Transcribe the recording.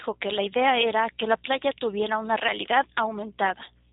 dijo que “la idea era que la playa tuviera una realidad aumentada.